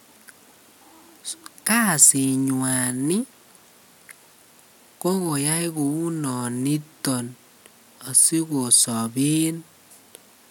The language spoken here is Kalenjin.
kasinywan ko koyai kounoniton asikosoben